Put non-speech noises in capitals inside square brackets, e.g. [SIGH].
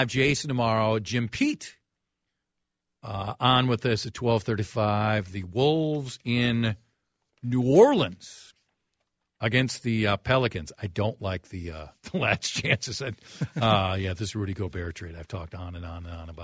Jason tomorrow. Jim Pete uh, on with us at 1235. The Wolves in New Orleans against the uh, Pelicans. I don't like the, uh, [LAUGHS] the last chances. At, uh, yeah, this Rudy Gobert trade. I've talked on and on and on about